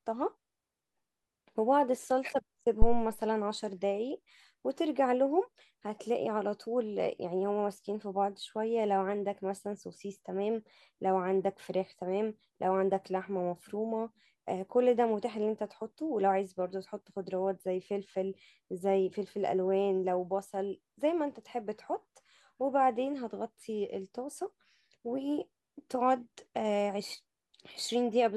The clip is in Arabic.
وبعد الصلصة بتسيبهم مثلا عشر دقايق وترجع لهم هتلاقي على طول يعني هما ماسكين في بعض شوية لو عندك مثلا سوسيس تمام لو عندك فراخ تمام لو عندك لحمة مفرومة آه كل ده متاح ان انت تحطه ولو عايز برضو تحط خضروات زي فلفل زي فلفل الوان لو بصل زي ما انت تحب تحط وبعدين هتغطي الطاسة وتقعد آه عش- عشرين دقيقة